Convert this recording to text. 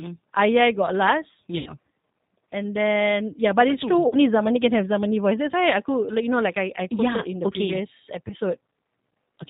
Ayah got last Yeah And then Yeah but it's true tu. Only Zamani can have Zamani voice That's why aku Like you know like I, I quoted yeah, in the okay. previous episode Okay.